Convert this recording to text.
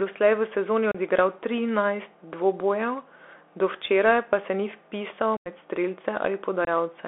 doslej v sezoni odigral trinajst dvobojev, do včeraj pa se ni vpisal med strelce ali podajalce.